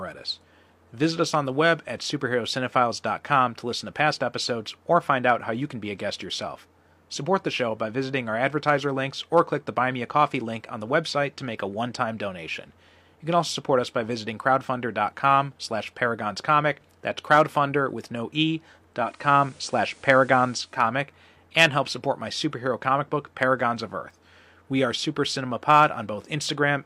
emeritus. Visit us on the web at superherocinephiles.com to listen to past episodes or find out how you can be a guest yourself. Support the show by visiting our advertiser links or click the Buy Me a Coffee link on the website to make a one-time donation. You can also support us by visiting crowdfundr.com slash paragonscomic. That's crowdfunder with no E, patreon.com slash paragons comic, and help support my superhero comic book, Paragons of Earth. We are Super Cinema Pod on both Instagram